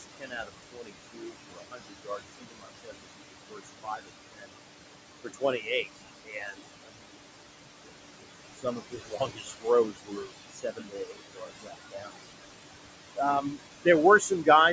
10 out of 22 for 100 yards. Steven Montez was even worse, 5 of 10 for 28. And I mean, uh, some of his longest throws were 7 to 8 yards out of bounds. Um, there were some guys